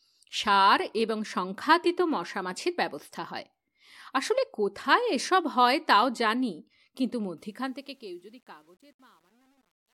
সার এবং সংখ্যাতীত মশামাছির ব্যবস্থা হয় আসলে কোথায় এসব হয় তাও জানি কিন্তু মধ্যিখান থেকে কেউ যদি কাগজের বা আমার নামে মামলা